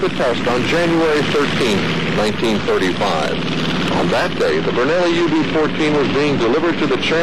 the test on January 13, 1935. On that day, the Burnelli UB-14 was being delivered to the chairman